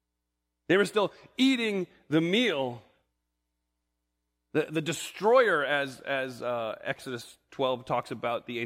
They were still eating the meal. The, the destroyer, as, as uh, Exodus 12 talks about the